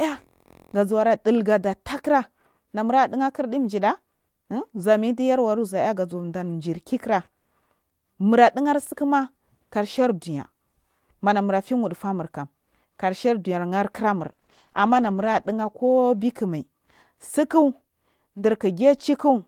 gazuwa dil gha tahkra namura digakirdi juida zuwmin du yar wa uzuya gazuwa damrjirkikra namura ɗigha kirɗi tsiki duk kigai chuku